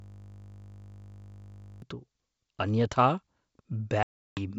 करोतु, अन्यथा ब्याटरी